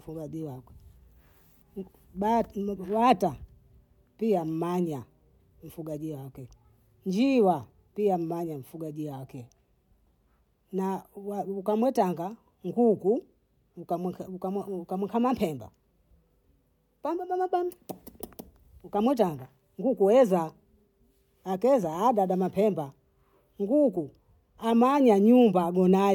mfugaji wako, wata pia ammanya mfugaji wake, njiwa pia ammanyama mfugaji Yake na waukamle Tanga nguku ukam ukamma ukammapemba pamma pam ukamujanga nguku yoeza akeza ada mabapemba, nguku amanya nyumba agwenayo,